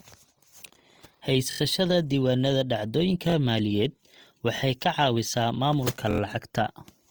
Haysashada diiwaannada dhacdooyinka maaliyadeed waxay ka caawisaa maamulka lacagta.